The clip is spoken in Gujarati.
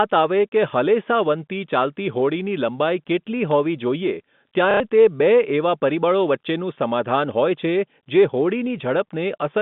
વાત આવે કે હલેસાંવતી ચાલતી હોડીની લંબાઇ કેટલી હોવી જોઇએ, ત્યારે તે બે એવા પરિબળો વચ્ચેનું સમાધાન હોય છે જે હોડીની ઝડપને અસર